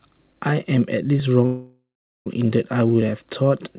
I am at least wrong in that I would have thought there